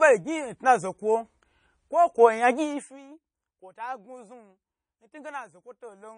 ba gyn n tna zokwo kwo kwo yemgyi fi kwota gna zni ntigeno zokwo to lon